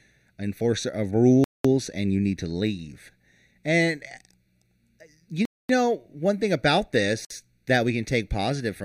enforcer of rules, and you need to leave." And uh, you know, one thing about this that we can take positive from